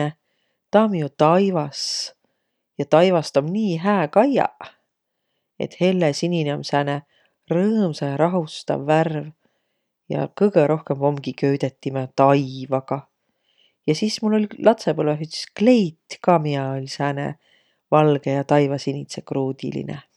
taa om jo taivas. Ja taivast om nii hää kaiaq. Hellesinine om sääne rõõmsa ja rahustav värv ja kõgõ rohkõmb omgi timä köüdet taivagaq. Ja sis mul oll' latsõpõlvõh üts kleit ka sääne, miä oll' sääne valgõ- ja taivasinidsekruudilinõ.